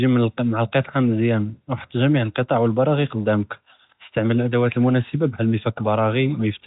מע אלקטעה מזיאן ו חט ג׳מיע אלקטע ו אלבראע׳י קדאמכ, אסתעמל אלאדואת אלמנאسبה בהאל מפכּ אלבראע׳י, מפתח,